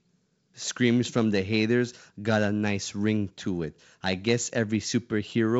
Screams from the haters got a nice ring to it. I guess every superhero